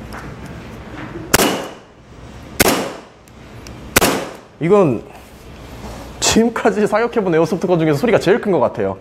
이건 지금까지 사격해본 에어소프트 건 중에서 소리가 제일 큰 것 같아요